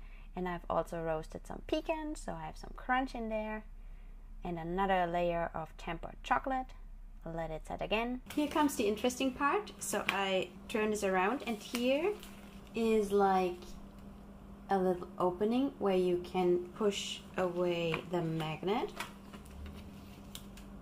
and I've also roasted some pecans, so I have some crunch in there and another layer of tempered chocolate. Let it set again. Here comes the interesting part. So I turn this around and here is like a little opening where you can push away the magnet.